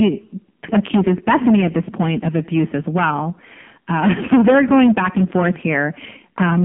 accuses Bethenny at this point of abuse as well. Uh, so they're going back and forth here. Um,